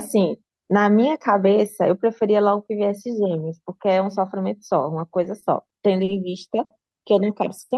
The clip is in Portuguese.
assim, na minha cabeça, eu preferia logo que viesse gêmeos, porque é um sofrimento só, uma coisa só, tendo em vista que eu não quero ser